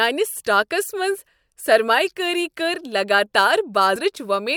میانہِ سٹاکس منٛز سرمایہ کٲری کٔر لگاتار بازرٕچ وۄمید